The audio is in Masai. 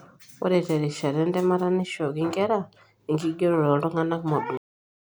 ore terishata entemata neishooki inkera enkigerore ooltung'anak modook.